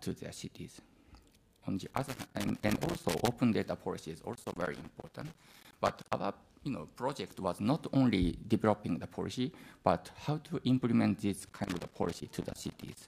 to their cities. On the other hand, and, and also open data policy is also very important. But about you know, project was not only developing the policy, but how to implement this kind of the policy to the cities.